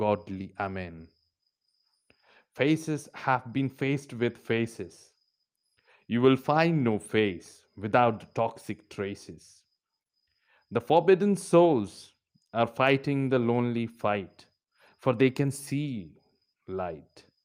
godly amen. Faces have been faced with faces. You will find no face without the toxic traces. The forbidden souls are fighting the lonely fight, for they can see light.